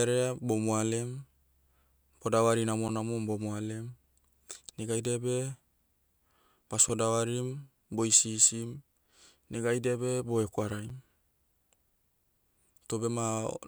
herea bomoalem, bodavari namonamom bomoalem. Negaidia beh, baso davarim, bo hisihisim, negaidia beh, bohekwaraim. Toh bema,